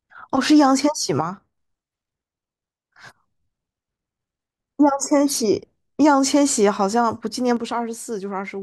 哦，是易烊千玺吗？易烊千玺，易烊千玺好像不，今年不是二十四就是二十